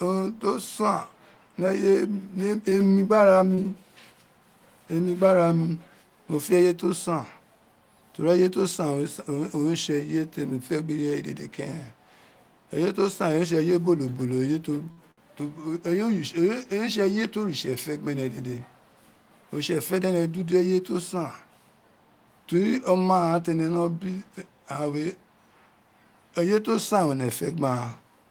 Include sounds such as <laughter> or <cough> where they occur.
Urun to san we ye ni emi biri ara mi emi biriara mi mo fe eye tosen teri eye tosan oun re tse eye temi fe gbe ireye dede keren eye to san owun re tseye bolobolo eyi <hesitation> eyi re tse eye ti oritse fe gbe ene dede oritse fe dene do udo eye to san tori oma ghan tene no bi ghan we eye to san owun ene fe gbe gjan